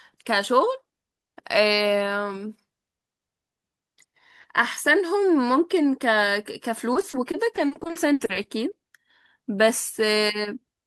كشغل آم، احسنهم ممكن ك... ك- كفلوس وكده كان كول سنتر اكيد بس آه،